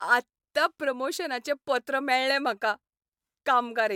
आत्तां प्रमोशनाचें पत्र मेळ्ळें म्हाका. कामगार एक